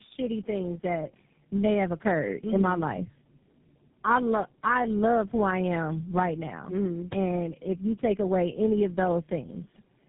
shitty things that may have occurred mm-hmm. in my mm-hmm. life, I love, I love who I am right now. mm And if you take away any of those things,